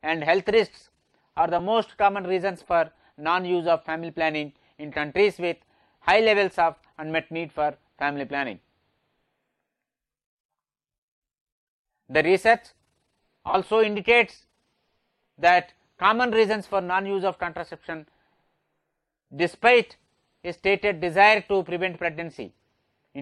and health risks are the most common reasons for non-use of family planning in countries with high levels of unmet need for family planning. The research also indicates that common reasons for non-use of contraception despite a stated desire to prevent pregnancy